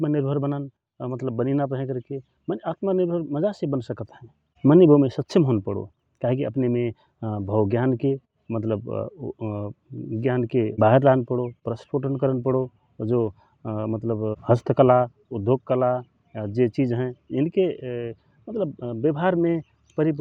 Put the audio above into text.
आत्मनिर्भर बनन मतलब बनी नापए हए मतलब आत्मनिर्भर मज़ा से बन सकत हए मनइ जा मे सक्षम होन पडो का हे कि मनइ अपने में भव ज्ञान के मतलब ज्ञान के बाहर लान पडो प्रस्टपोटन करन पडो जो मतलब हस्त कला, उद्योग, कला जे चीज़ हए इनके मतलब व्यवहार में